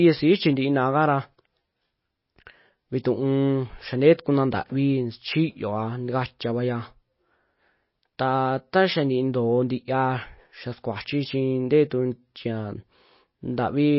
si'ichi kara vituu xiaa ntee tuku naa ntavi sichiyooa, ntikatiavaya taa taxa ntii ntoo ntiaa xaa sukuachi chi ntee tu tia ntavii